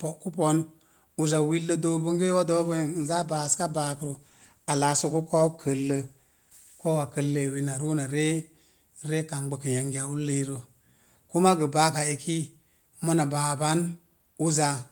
po̱'ku pon. Uza willə dook bonge wo̱do̱o̱ we̱n n zaa baaska baakrə, a laasuku ko̱o̱u ka̱llə. Ko̱o̱wa kəllə ewi na ruu na ree, re kamgbukə yangiya ulloirə, kuma gə baaka eki mona baa ban, uza